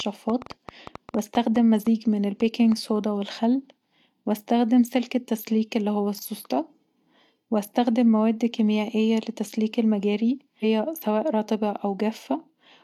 الشفاط واستخدم مزيج من البيكينج صودا والخل واستخدم سلك التسليك اللي هو السوسته واستخدم مواد كميائيه لتسليك المجاري كهربائية سواء رطبه او جافه